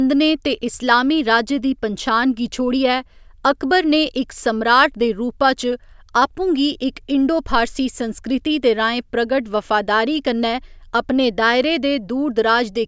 बंधनें ते इस्लामी राज्य दी पन्छान गी छोड़ियै, अकबर ने इक सम्राट दे रूपा च आपूं गी इक इंडो फारसी संस्कृति दे राहें प्रकट वफादारी कन्नै अपने दायरे दे दूर दराज दे